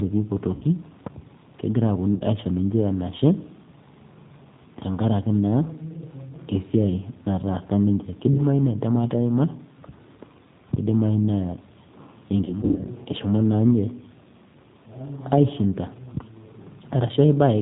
pipotuoki na tenkaraki entematta eiima indimai nai isho na ninye aishinda ashubaai bae